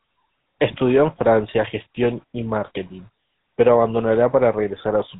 Estudió en Francia gestión y marketing pero los abandonará para regresar a su